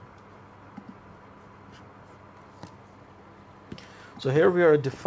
So here we are